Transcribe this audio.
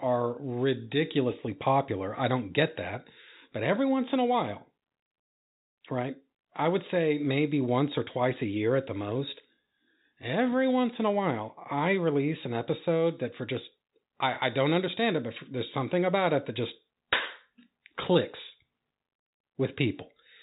are ridiculously popular. I don't get that. But every once in a while, right? I would say maybe once or twice a year at the most. Every once in a while, I release an episode that for just, I, I don't understand it, but there's something about it that just clicks with people.